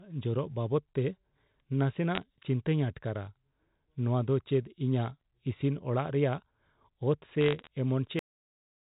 ᱡᱚᱨᱚᱜ ᱵᱟᱵᱚᱫᱛᱮ ᱱᱟᱥᱮᱱᱟᱜ ᱪᱤᱱᱛᱟᱹᱧ ᱟᱴᱠᱟᱨᱟ ᱼᱱᱚᱶᱟ ᱫᱚ ᱪᱮᱫ ᱤᱧᱟᱹᱜ ᱤᱥᱤᱱ ᱚᱲᱟᱜ ᱨᱮᱭᱟᱜ ᱚᱛ ᱥᱮ ᱮᱢᱚᱱ ᱪᱮᱫ